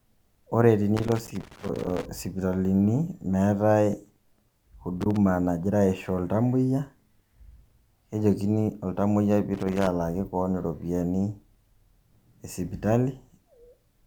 kore tenilo sip sipitalini meetai huduma nagirai aisho iltamueyia, nejokini oltamueyia piitoki alaaki keon iropiani e sipitali